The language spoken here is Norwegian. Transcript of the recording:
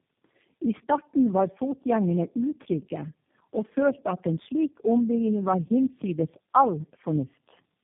I starten var fotgjengerne utrygge og følte at en slik ombygging var hinsides all fornuft.